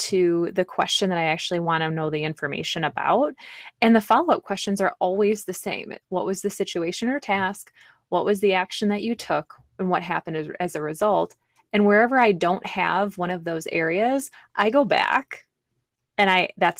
to the question that I actually want to know the information about. And the follow up questions are always the same What was the situation or task? what was the action that you took and what happened as, as a result. And wherever I don't have one of those areas, I go back and I that's